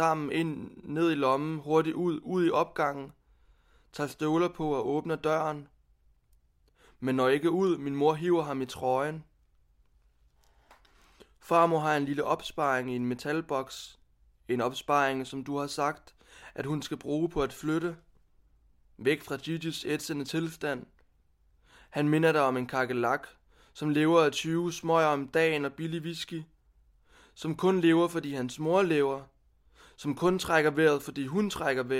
sammen, ind, ned i lommen, hurtigt ud, ud i opgangen, tager støvler på og åbner døren. Men når ikke ud, min mor hiver ham i trøjen. Farmor har en lille opsparing i en metalboks. En opsparing, som du har sagt, at hun skal bruge på at flytte. Væk fra Gigi's ætsende tilstand. Han minder dig om en kakelak, som lever af 20 smøger om dagen og billig whisky, som kun lever, fordi hans mor lever, som kun trækker vejret, fordi hun trækker